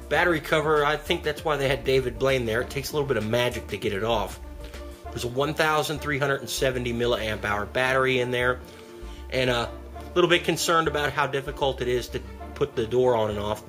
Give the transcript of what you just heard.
battery cover, I think that's why they had David Blaine there. It takes a little bit of magic to get it off. There's a 1,370 milliamp hour battery in there, and uh, a little bit concerned about how difficult it is to put the door on and off